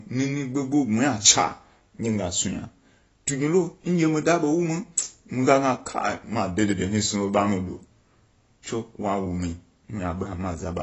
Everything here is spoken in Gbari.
nini gbo-gbo gna ynacha ndye miga snu yna tugni lo ndye mi da ḃa wo mi lon, mi ga gna kai ma de, de de hni snu e ḃa mi do, tso wa wu mi muhni aḃo mido, tso wa wu mi muhni aḃo hna ma zaḃa